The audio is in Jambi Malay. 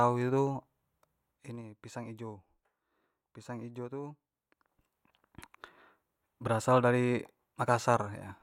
ketahui itu tu ini pisang ijo, pisang ijo tu berasal dari makasar,